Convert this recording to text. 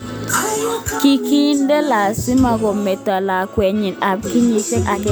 Kikinde lasima kometo lakwet nyin ab kenyit